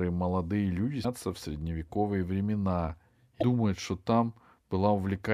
молодые люди стремятся в средневековые времена думают, что там была увлекательная